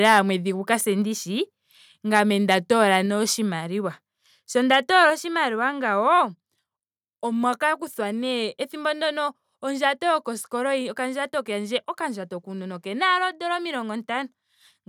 omwedhi gu ka se ndishi. ngame nda toola nee oshimaliwa. Sho nda toola oshimaliwa ngawo. omwaka kuthwa nee. ethimbo ndyono ondjato yokoskola. okandjato kandje. okandjato kuunona okena aashike oodola ashike oodola omilongo ntano.